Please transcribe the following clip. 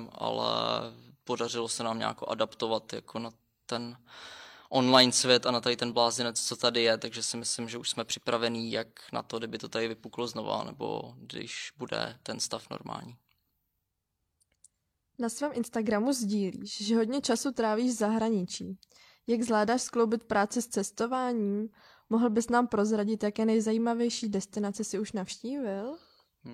ale podařilo se nám nějak adaptovat jako na ten online svět a na tady ten blázinec, co tady je, takže si myslím, že už jsme připravení jak na to, kdyby to tady vypuklo znova, nebo když bude ten stav normální. Na svém Instagramu sdílíš, že hodně času trávíš v zahraničí. Jak zvládáš skloubit práci s cestováním? Mohl bys nám prozradit, jaké nejzajímavější destinace si už navštívil?